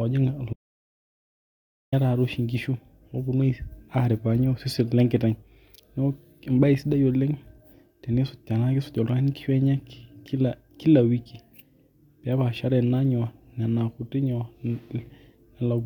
loonya oshii tataa nkishu nepuonu aripa inyoo? Iseseni lee nkiteng' neekuu enae sidai oleng' tena kisuj oltung'ani inkishu enyenyek kila wiki pee epashare naa inyoo nena kutii nyoo? Nena